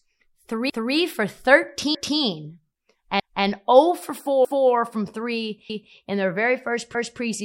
three for 13 and 0 for 4 from three in their very first preseason